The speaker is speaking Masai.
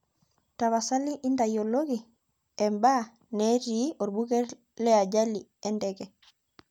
tapasali intayioloki eba netii olbuket le ajali ee ndege